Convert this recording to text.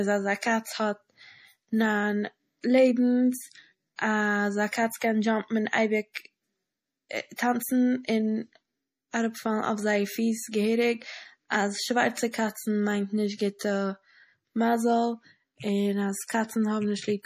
איז אז א כ"ץ האט ניין לעבן'ס א ז א קאץ קען דשאמפען און אייביג טאנצען און אראפאלן אויף זייער פיס געהעריג, אז שווארצע קאצ'ן מיינט נישט גוטע מזל, און אז קאצ'ן האבן נישט ליב